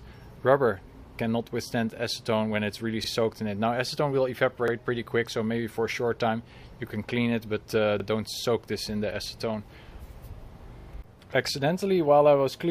rubber cannot withstand acetone when it's really soaked in it. Now acetone will evaporate pretty quick, so maybe for a short time you can clean it, but uh, don't soak this in the acetone. Accidentally, while I was